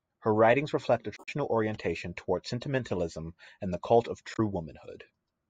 Her writings reflect a traditional orientation toward sentimentalism and the cult of true womanhood.